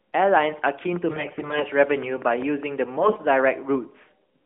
airlines are keen to maximise revenue by using the most direct routes